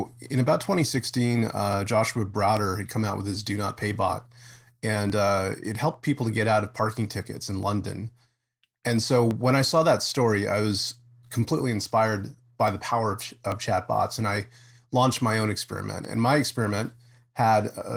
in about 2016, uh, Joshua Browder had come out with his Do Not Pay bot, and uh, it helped people to get out of parking tickets in London. And so when I saw that story, I was completely inspired by the power of, of chatbots, and I launched my own experiment. And my experiment had a